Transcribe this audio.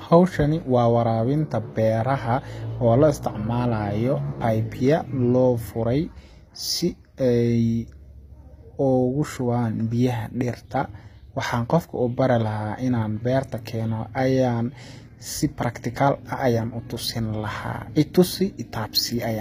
Hawshani waa waraabinta beeraha oo la isticmalaayo pipe ya loo furay ,si ay ogu shubaan biyaha dhirta ,waxaan qofka u bari lahaa inaan beerta keeno ayaan si practical ah aan u tusin lahaa itusi i taabsii